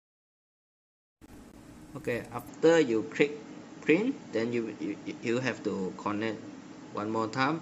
okay after you click print then you, you you have to connect one more time